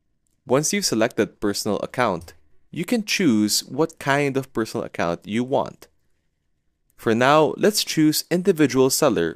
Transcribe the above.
Once you've selected personal account, you can choose what kind of personal account you want. For now, let's choose individual seller